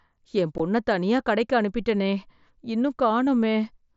என் பொண்ண தனியா கடைக்கு அனுப்பிட்டனே, இன்னும்காணுமே.